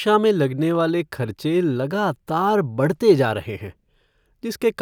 में लगने वाले खर्चे लगातार बढ़ते जा रहे हैं जिसके